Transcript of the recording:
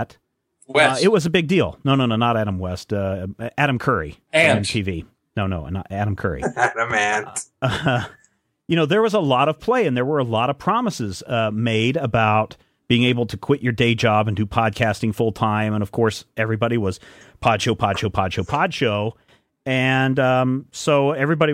West. Uh, it was a big deal. No, no, no, not Adam West. Adam Curry. And TV. No, no, not Adam Curry. Adam Ant. you know, there was a lot of play and there were a lot of promises made about – being able to quit your day job and do podcasting full time. And of course, everybody was pod show, pod show, pod show, pod show. And um, so everybody